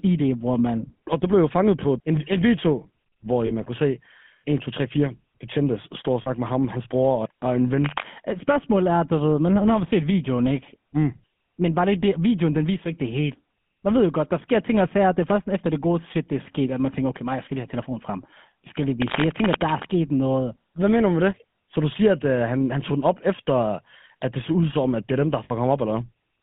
det, bror, mand? Og det blev jo fanget på en, en video, hvor man kunne se 1, 2, 3, 4 betjente står og snakker med ham, hans bror og, og en ven. Øh, spørgsmålet er, du ved, men nu har vi set videoen, ikke? Mm. Men var det, det videoen, den viser ikke det hele. Man ved jo godt, der sker ting og sager, det er først efter det gode shit, det er sket, at man tænker, okay, mig, jeg skal lige have telefonen frem. Vi skal lige vise, for jeg tænker, der er sket noget. Hvad mener du med det? Så du siger, at øh, han, han tog den op efter, at det så ud som, at det er dem, der får komme op, eller